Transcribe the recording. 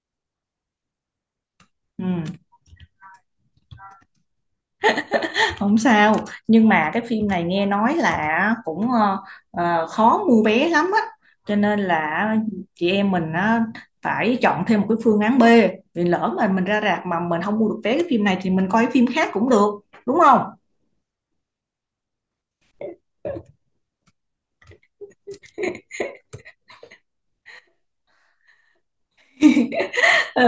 ừ, không sao nhưng mà cái phim này nghe nói là cũng ờ, ờ, khó mua vé lắm á cho nên là chị em mình á, phải chọn thêm một cái phương án B vì lỡ mà mình ra rạp mà mình không mua được vé cái phim này thì mình coi cái phim khác cũng được đúng không